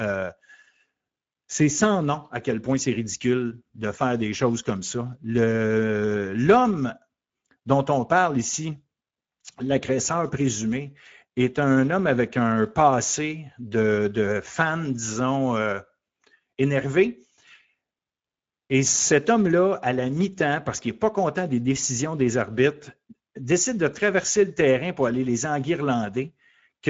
Euh, c'est sans nom à quel point c'est ridicule de faire des choses comme ça. L'homme dont on parle ici, l'agresseur présumé, est un homme avec un passé de, fan, disons, euh, énervé et cet homme-là, à la mi-temps, parce qu'il n'est pas content des décisions des arbitres, décide de traverser le terrain pour aller les enguirlander. Que